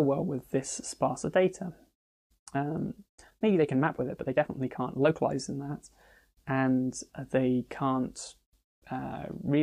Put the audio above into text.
well with this sparser data. Um, maybe they can map with it, but they definitely can't localize in that, and they can't uh,